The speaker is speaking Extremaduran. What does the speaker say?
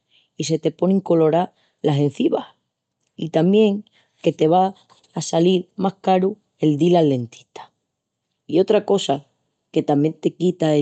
i se te ponin colorás las enzivas i tamién que te va a salil más caru el dil al dientista. I otra cosa que tamién te quita'l